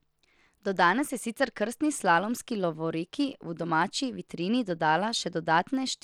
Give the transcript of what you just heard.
Do danes je sicer krstni slalomski lovoriki v domači vitrini dodala še dodatne